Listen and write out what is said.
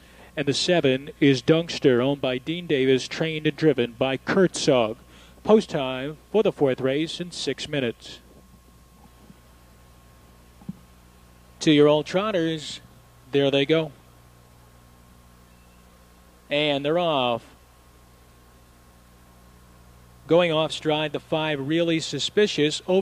And the seven is Dunkster, owned by Dean Davis, trained and driven by Kurt Sugg. Post time for the fourth race in six minutes. Two year old trotters, there they go. And they're off. Going off stride, the five really suspicious.